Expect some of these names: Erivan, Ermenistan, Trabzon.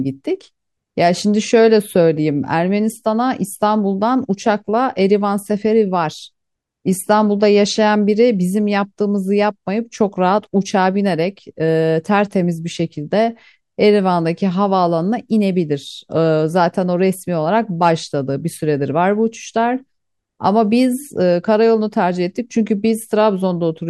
gittik. Ya şimdi şöyle söyleyeyim. Ermenistan'a İstanbul'dan uçakla Erivan seferi var. İstanbul'da yaşayan biri bizim yaptığımızı yapmayıp çok rahat uçağa binerek e, tertemiz bir şekilde Erivan'daki havaalanına inebilir. E, zaten o resmi olarak başladı. Bir süredir var bu uçuşlar. Ama biz e, karayolunu tercih ettik. Çünkü biz Trabzon'da